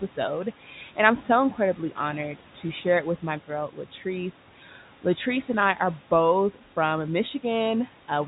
episode. And I'm so incredibly honored to share it with my girl, Latrece. Latrece and I are both from Michigan. Uh,